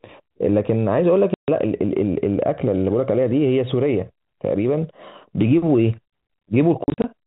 لكن عايز اقول لك لا ال ال ال الاكله اللي بقول لك عليها دي هي سوريه تقريبا بيجيبوا ايه بيجيبوا الكوسه